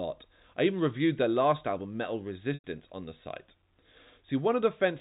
lot. I even reviewed their last album, Metal Resistance, on the site. See, one of the fences